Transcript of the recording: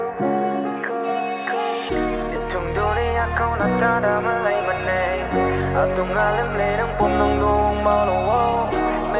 따라만 lấy à tung ngã lên lê đang bùng nông đùng bao lâu wow mấy